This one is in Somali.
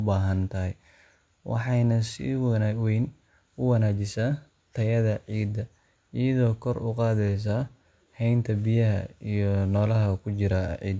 baahanatahay Waxayna sii wanaag weyn u wanaajisaa tayada ciidda iyadoo kor u qaadaysa haynta biyaha iyo noolaha ku jira cidda